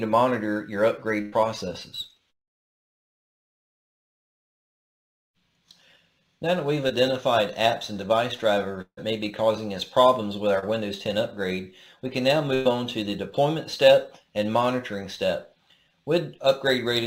to monitor your upgrade processes. Now that we've identified apps and device drivers that may be causing us problems with our Windows 10 upgrade, we can now move on to the deployment step and monitoring step. With Upgrade Readiness